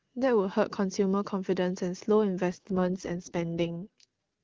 that would hurt consumer confidence and slow investments and spending